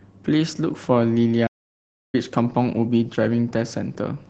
please look for Liliana reach Kampong Ubi Driving Test Centre